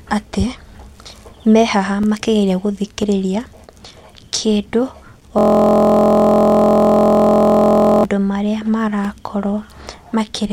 atĩ, mehaha makĩgeria gũthikĩrĩria, kĩndũ, maũndũ marĩa marakorwo, makĩrehwo,